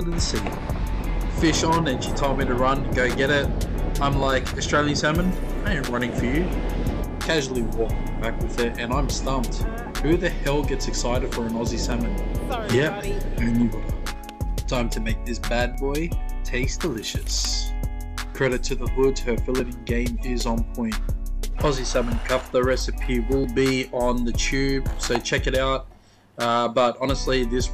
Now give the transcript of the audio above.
in the sea. Fish on and she told me to run, go get it. I'm like, Australian salmon, I ain't running for you. Casually walk back with it and I'm stumped. Who the hell gets excited for an Aussie salmon? Sorry, yep, buddy. Time to make this bad boy taste delicious. Credit to the Hoods, her filleting game is on point. Aussie salmon kafta, the recipe will be on the tube, so check it out. Uh, but honestly, this